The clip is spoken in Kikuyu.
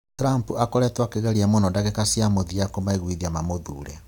Trump akoretwo akĩgeria mũno ndagĩka cia mũthia kũmeiguithia mamũthuure.